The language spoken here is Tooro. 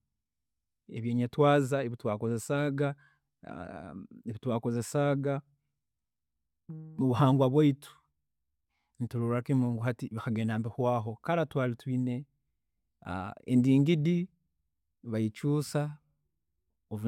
ebinyetwaaza ebitwaakozesaaga ebitwaakozesaaga mubuhangwa bwaitu nituloorra kimu nti hati byagenda nibihwaaho, kara tukaba twiine endingidi beikyuusa of